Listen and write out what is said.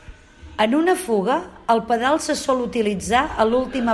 En una fuga, el pedal se sol utilitzar a l'última